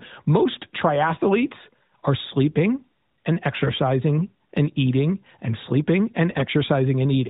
Most triathletes are sleeping and exercising and eating and sleeping and exercising and eating.